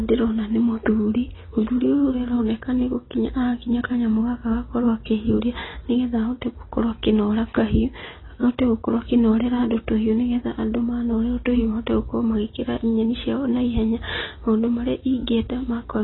ndĩrona nĩ mũthuri, mũthuri ũyũ ũrĩa aroneka nĩ gũkinya arakinya kanyamũ gaka agakorwo akĩhiũria, nĩgetha ahote gũkorwo akĩnora kahiũ, ahote gũkorwo akĩnorera andũ tũhiũ nĩgetha andũ manorerwo tũhiũ mahote gũkorwo magĩkera nyeni ciao naihenya. Maũndũ marĩa ingĩenda ma